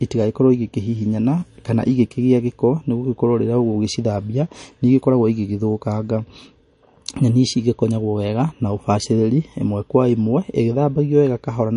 ĩtagĩkorwo igĩkĩhihinyana kana igĩkĩgĩa gĩko nĩgũgĩkorwo rĩrĩa ũgũgĩcithabia nĩigĩkoragwo igĩthũkanga. Nyenĩ ici igĩkonyagwo wega na ũbacĩrĩri imwe kwa imwe igĩthambagio wega na